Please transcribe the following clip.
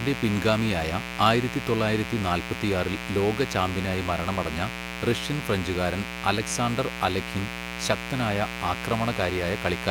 പിൻഗാമിയായ ആയിരത്തി തൊള്ളായിരത്തി നാല്പത്തിയാറിൽ ലോക ചാമ്പ്യനായി മരണമടഞ്ഞ റഷ്യൻ ഫ്രഞ്ചുകാരൻ അലക്സാണ്ടർ അലഖിൻ ശക്തനായ ആക്രമണകാരിയായ